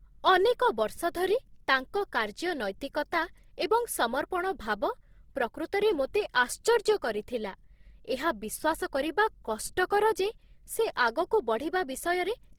ଅନେକ ବର୍ଷ ଧରି ତାଙ୍କ କାର୍ଯ୍ୟ ନୈତିକତା ଏବଂ ସମର୍ପଣ ଭାବ ପ୍ରକୃତରେ ମୋତେ ଆଶ୍ଚର୍ଯ୍ୟ କରିଥିଲା, ଏହା ବିଶ୍ୱାସ କରିବା କଷ୍ଟକର ଯେ ସେ ଆଗକୁ ବଢ଼ିବା ବିଷୟରେ